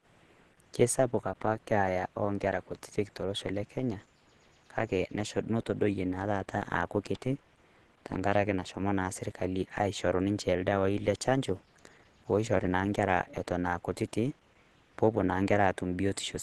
Kesapuk apa keeya onkera kutitik tolosho le Kenya, kake notodoyie na taata aaku kiti tankaraki nashomo na sirkali ashoru ninche ildawai le chanjo ,oishori na nkera oton akutiti, popuo na nkera atum biotisho